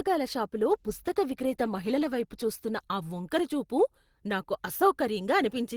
shop లో పుస్తక విక్రేత మహిళల వైపు చూస్తున్న ఆ వంకర చూపు నాకు అసౌకర్యంగా అనిపించింది